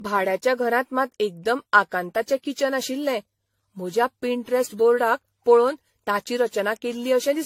भाड्याच्या घरांत मात एकदम आकांताचे किचन आशिल्लें म्हज्या पिन्टरॅस्ट बोर्डाक पळोवन ताची रचना केल्ली अशें दिसता!